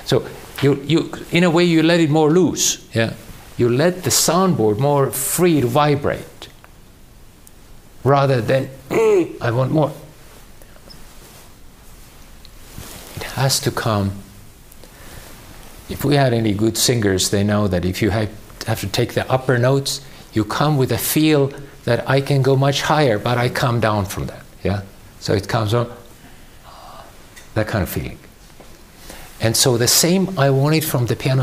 So you, you, in a way, you let it more loose. Yeah, you let the soundboard more free to vibrate, rather than mm, I want more. It has to come. If we had any good singers, they know that if you have, have to take the upper notes, you come with a feel that I can go much higher, but I come down from that. Yeah? So it comes on that kind of feeling. And so the same I wanted from the pianos